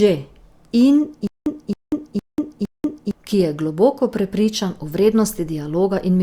Dže In ki je globoko prepričan o vrednosti dialoga in